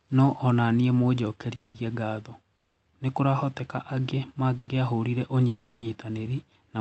Noo ona nie mũnjokerie ngatho, nikurahotekeka angi mangiahurire unyitaniri na